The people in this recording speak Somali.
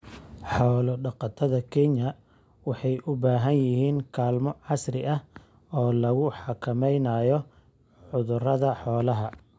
Xoolo-dhaqatada Kenya waxay u baahan yihiin kaalmo casri ah oo lagu xakameynayo cudurrada xoolaha.